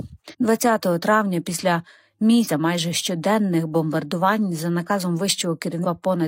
20 травня після місяця майже щоденних бомбардувань за наказом вищого керівництва понад